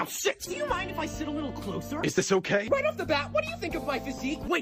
sit. Do you mind if I sit a little closer? Is this okay? Right off the bat, what do you think of my physique? Wait,